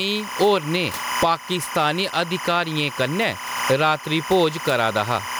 केईं होरनें पाकिस्तानी अधिकारियें कन्नै रात्रिभोज करा दा हा।